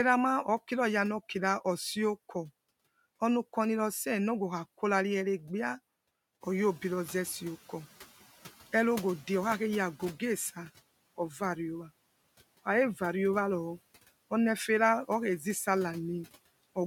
iramas okiroyanoking, otseoko onokonirose na owo kha kore eviegbia oyobirozescake ereghode okhakhing agogonesa ovine owe okhakhevave ovano onefers okhezisella neh